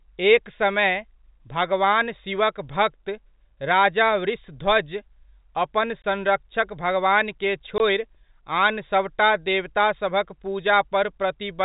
एक समय, भगवान शिवक भक्त राजा वृषध्वज अपन संरक्षक भगवान के छोड़ि, आन सभटा देवतासभक पूजा पर प्रतिबन्ध